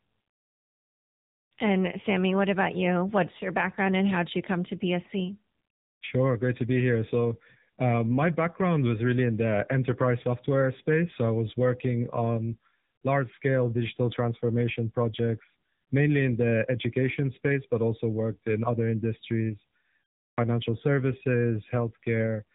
And Samy, what about you? What's your background and how'd you come to BSC? Sure, great to be here. So, uh, my background was really in the enterprise software space. So, I was working on large scale digital transformation projects, mainly in the education space, but also worked in other industries, financial services, healthcare,